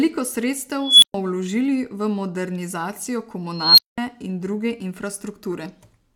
Veliko sredstev vložili v modernizacijo komunalne in druge infrastrukture.